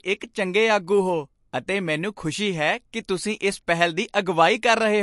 ਇੱਕ ਚੰਗੇ ਆਗੂ ਹੋ ਅਤੇ ਮੈਨੂੰ ਖੁਸ਼ੀ ਹੈ ਕਿ ਤੁਸੀਂ ਇਸ ਪਹਿਲ ਦੀ ਅਗਵਾਈ ਕਰ ਰਹੇ